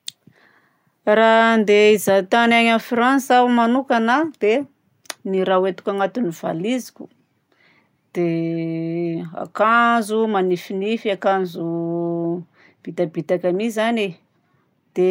Raha handeha hizaha tany agny France aho manokagna dia ny raha hoentiko agnatin'ny valiziko dia akanjo manifinify, akanjo bitabitaka mi zany e.